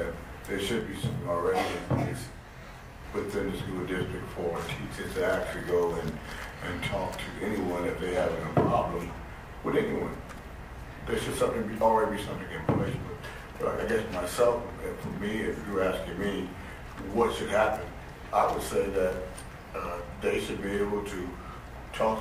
that there should be something already in place within the school district for teachers to actually go and, and talk to anyone if they have a problem with anyone. There should something be, already be something in place. But, but I guess myself, for me, if you're asking me what should happen, I would say that uh, they should be able to talk